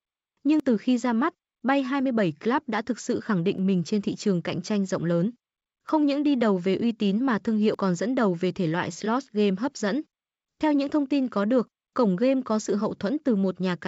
nhưng từ khi ra mắt, Bay 27 Club đã thực sự khẳng định mình trên thị trường cạnh tranh rộng lớn. Không những đi đầu về uy tín mà thương hiệu còn dẫn đầu về thể loại slot game hấp dẫn. Theo những thông tin có được, cổng game có sự hậu thuẫn từ một nhà